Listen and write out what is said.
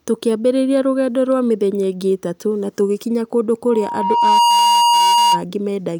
Tũkĩambĩrĩria rũgendo rwa mĩthenya ĩngĩ ĩtatũ na tũgĩkinya kũndũ kũrĩa andũ a kuuma mabũrũri mangĩ mendagio.